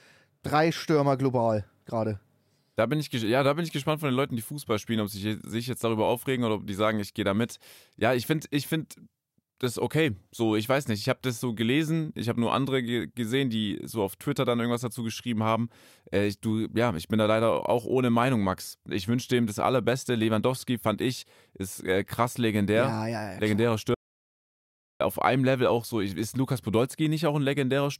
Top-3-Stürmer global gerade. Da bin ich ja, da bin ich gespannt von den Leuten, die Fußball spielen, ob sie sich jetzt darüber aufregen oder ob die sagen, ich gehe da mit. Ja, ich finde, ich finde, das ist okay. So, ich weiß nicht. Ich habe das so gelesen. Ich habe nur andere ge gesehen, die so auf Twitter dann irgendwas dazu geschrieben haben. Äh, ich, du, ja, ich bin da leider auch ohne Meinung, Max. Ich wünsche dem das Allerbeste. Lewandowski fand ich ist äh, krass legendär, ja, ja, ja, legendärer klar. Stürmer. auf einem Level auch so. Ist Lukas Podolski nicht auch ein legendärer